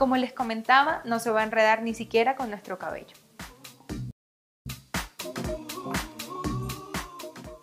como les comentaba, no se va a enredar ni siquiera con nuestro cabello.